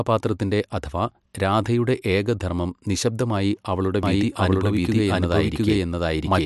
സ്ത്രീകഥാപാത്രത്തിന്റെ അഥവാ രാധയുടെ ഏകധർമ്മം നിശബ്ദമായി അവളുടെ വിധി അനുഭവിക്കുകയെന്നതായിരിക്കെ,